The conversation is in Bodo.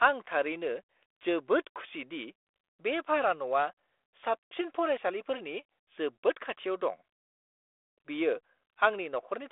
आं थारैनो जोबोद खुसि दि बे भारा न'आ साबसिन फरायसालिफोरनि जोबोद खाथियाव दं। बियो आंनि नखरनि